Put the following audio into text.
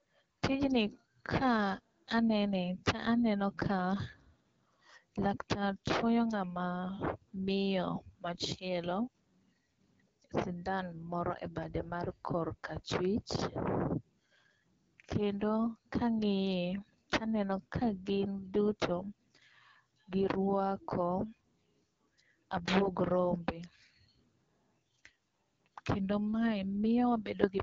Tijni ka anene to aneno ka laktar chwoyo ng'ama miyo machielo sindan moro e bade mar kor ka chwich. Kendo kang'iye to aneno ka gin duto girwako abuog rombe. Kendo mae miyo wabedo gi